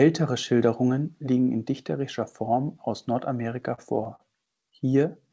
Ältere Schilderungen liegen in dichterischer Form aus Nordamerika vor, hier